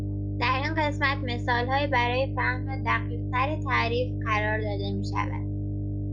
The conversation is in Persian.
در این قسمت مثالهایی برای فهم دقیق تر تعریف قرار داده میشود